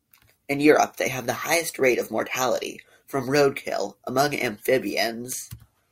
In Europe they have the highest rate of mortality from roadkill among amphibians.